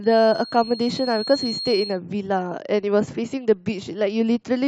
the accommodation lah because we stayed in a villa and it was facing the beach like you literally